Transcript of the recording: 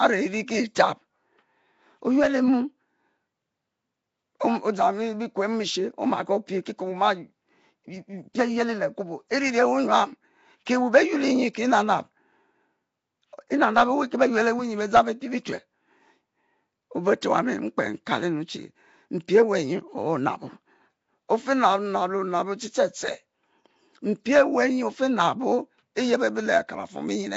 are irikitab, oyuelo mom oma guo dzang bikue e'bom-eshe oma guo pie ke ke we oma pie ayili le akubo iri ri we nyuam ki weh beh yueli nyi ki inaba nab inabuab ki bbeyual eweh nyi ki beh dzang beh pie bitual obeh teh owami mkpe nkalinu che mpi aweh nyi onab ofenab nub leh onabo ste ste ste mpi aweh nyi ofenubo iyeb behbeh le akarafuom liyel